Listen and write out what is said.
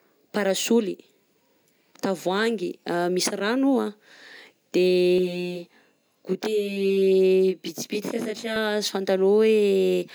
parasolo, tavoangy a misy rano io a de gouter bisibisika satria sy fantanao heo